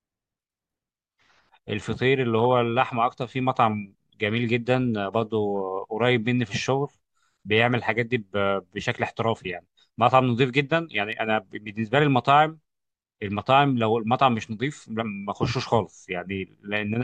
الفطير اللي هو اللحمه اكتر في مطعم جميل جدا برضه قريب مني في الشغل بيعمل الحاجات دي ب- بشكل احترافي يعني مطعم نظيف جدا يعني انا ب- بالنسبه لي المطاعم المطاعم لو المطعم مش نظيف لا، ما اخشوش خالص يعني لان انا